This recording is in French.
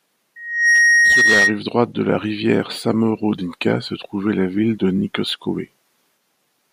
Sur la rive droite de la rivière Samorodinka, se trouvait la ville de Nikolskoe.